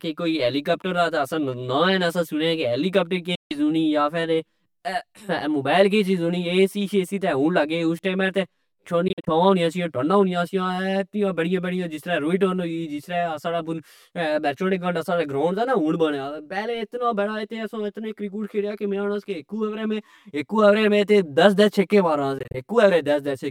کہ نا کوئی ہیلیکپٹرا دا سا تہ اسا نا اے سنیا کہ اے ہیلیکپٹر ,اہہ موبئل ,کہ چیز ہونی اے سی شیسی تہ ہن لگے اس ٹئم ٹھنڈیا چھا ہونیا سیا ٹا ہونیا سیا اہہ اتنیا بڑیا بڑیا جسرہ روئی ٹن ہوئی گی جسرہ ساڑا بیچپن نے گمانڈہ جیڑا گراؤنڈ سا نا ہن بنیا پہلے اتنا بیڑا سا, اتنا کرکٹ کھیڑا میں آکھنا اکو اورہ میں دس دس چھکے مارنا سا اکو اورہ میں